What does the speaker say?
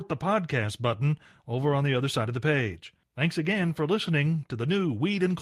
the podcast button over on the other side of the page. Thanks again for listening to the new Weed and